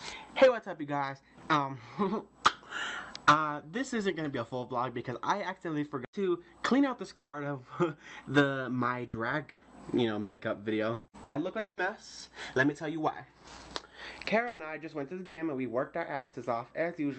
Hey, what's up, you guys? Um, uh, this isn't gonna be a full vlog because I accidentally forgot to clean out this card of the my drag, you know, makeup video. I look like a mess. Let me tell you why. Kara and I just went to the gym and we worked our asses off as